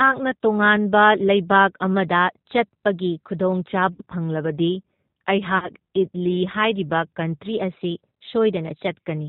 ꯑꯩꯍꯥꯛꯅ ꯇꯣꯉꯥꯟꯕ ꯂꯩꯕꯥꯛ ꯑꯃꯗ ꯆꯠꯄꯒꯤ ꯈꯨꯗꯣꯡꯆꯥꯕ ꯐꯪꯂꯕꯗꯤ ꯑꯩꯍꯥꯛ ꯏꯠꯂꯤ ꯍꯥꯏꯔꯤꯕ ꯀꯟꯇ꯭ꯔꯤ ꯑꯁꯤ ꯁꯣꯏꯗꯅ ꯆꯠꯀꯅꯤ꯫